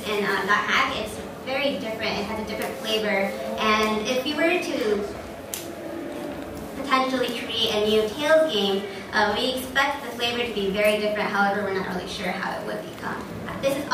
in uh, Got Hack, it's very different. It has a different flavor. And if you were to potentially create a new Tales game, uh, we expect the flavor to be very different, however we're not really sure how it would become. This is